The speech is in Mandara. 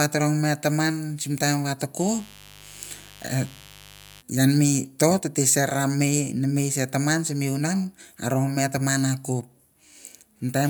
na rong mi eh taman. Sim taim vata koup, eh, ian mi to, tete ser ra nemei se taman, simi una ah rong mi eh taman ah koup. Sim taim